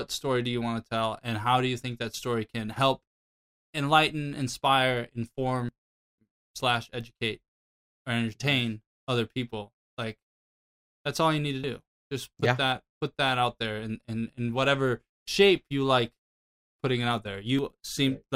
story do you want to tell and how do you think that story can help enlighten, inspire, inform, slash educate, or entertain other people. Like that's all you need to do. Just put yeah. that put that out there, and in, in, in whatever shape you like putting it out there. You seem